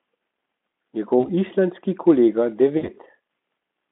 Njegov islandski kolega devet.